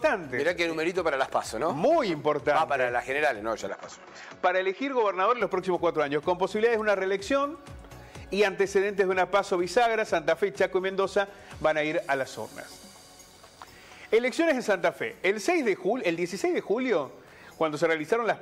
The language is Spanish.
votantes. Mirá qué numerito para las PASO, ¿no? Muy importante. Ah, para las generales, no, ya las PASO. Para elegir gobernador en los próximos cuatro años, con posibilidades de una reelección y antecedentes de una PASO bisagra, Santa Fe, Chaco y Mendoza van a ir a las urnas. Elecciones en Santa Fe. El, 16 de julio, cuando se realizaron las